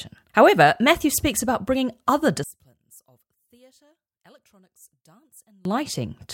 However, Matthew speaks about bringing other disciplines of theatre, electronics, dance, and lighting